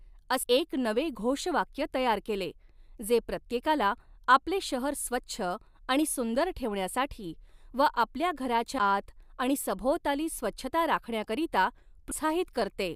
असे एक नवे घोषवाक्य तयार केले, जे प्रत्येकाला आपले शहर स्वच्छ आणि सुंदर ठेवण्यासाठी व आपल्या घराच्या आत आणि सभोवताली स्वच्छता राखण्याकरिता प्रोत्साहित करते.